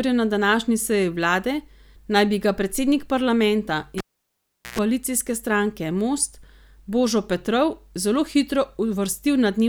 na današnji seji vlade, naj bi ga predsednik parlamenta koalicijske stranke Most Božo Petrov zelo hitro uvrstil na